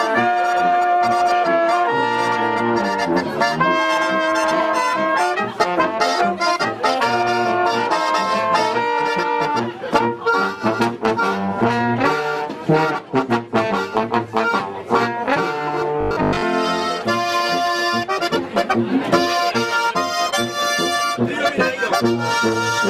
Thank you.